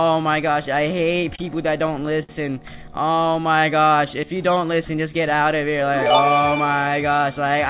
Oh my gosh, I hate people that don't listen. Oh my gosh, if you don't listen, just get out of here. Like, oh my gosh, like